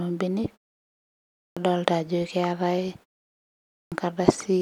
ombenek kadolta ajo keetae enkardasi